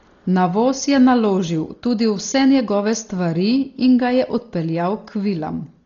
Na voz je naložil tudi vse njegove stvari in ga je odpeljal k vilam.